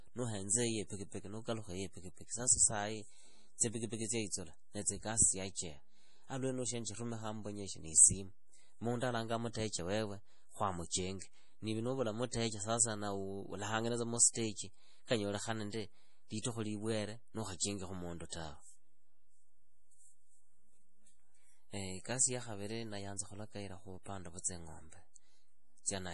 nuhenzaiyi ipikipiki sasa sai tsipikipiki tsyaitsula na ikasi yacheha. A lwenulu shindu shirumikhaa mbunyikhi ni isimu. Mundu alanga mutecha wewe khwuamuchinge. Niiwe nuuvula mutache sasa ulahangilasta muusteji a kanyolekhane ndi litukhu liwele nuukhachingikhu mundu tawe. Ikasi ya khaviri ndayanza khulakaila khu vupande vya tsing'ombe tsia